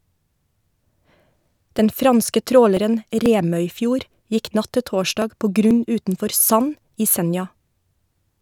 Den franske tråleren «Remøyfjord» gikk natt til torsdag på grunn utenfor Sand i Senja.